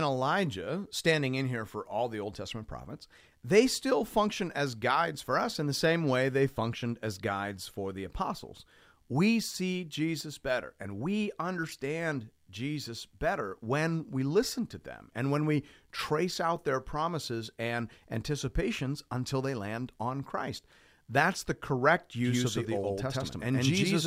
Elijah, standing in here for all the Old Testament prophets, they still function as guides for us in the same way they functioned as guides for the apostles we see Jesus better and we understand Jesus better when we listen to them and when we trace out their promises and anticipations until they land on Christ. That's the correct use of the Old Testament. And Jesus